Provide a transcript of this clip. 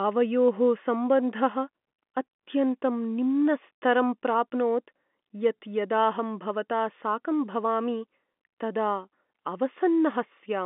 आवयोः सम्बन्धः अत्यन्तं निम्नस्तरं प्राप्नोत् यत् यदाहं भवता साकं भवामि तदा अवसन्नः स्याम्।